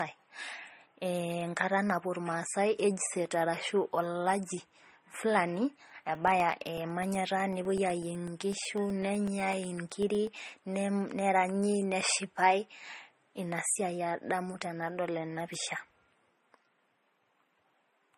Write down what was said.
enkata napwo irmaasai age set arashu olaji fulani ebaya e manyatta nepwoi ayieng' inkishu nenyae inkiri, neranyi, neshipae. Ina siai adamu tenadol ena pisha